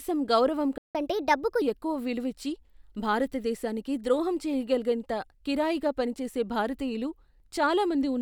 దేశం గౌరవం కంటే డబ్బుకు ఎక్కువ విలువిచ్చి, భారతదేశానికి ద్రోహం చేయగలిగేంత కిరాయిగా పనిచేసే భారతీయులు చాలా మంది